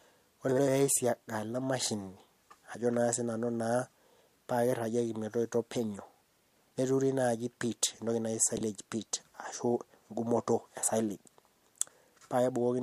ore peisiaga ena mashini ajo sinanu naa paa kirragieki metoito penyo neturi naaji pit entoki naji silage pit ashu engumoto e silage paa kebukokini